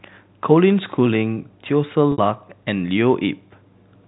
Colin Schooling Teo Ser Luck and Leo Yip